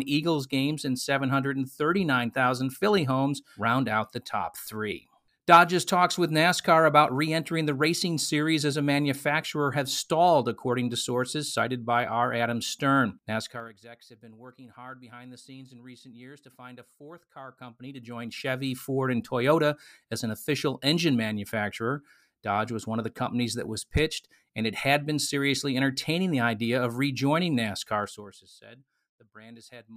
Eagles games in 739,000 Philly homes round out the top three. Dodge's talks with NASCAR about re entering the racing series as a manufacturer have stalled, according to sources cited by R. Adam Stern. NASCAR execs have been working hard behind the scenes in recent years to find a fourth car company to join Chevy, Ford, and Toyota as an official engine manufacturer. Dodge was one of the companies that was pitched, and it had been seriously entertaining the idea of rejoining NASCAR, sources said. The brand has had